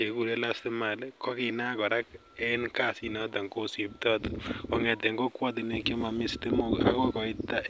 kikure last mile ko ki naak kora en kasinotok kosiptai kong'ete kokwatinwek che mami stimet akoi koit